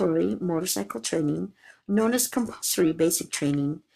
motorcycle training, known as Compulsory Basic Training,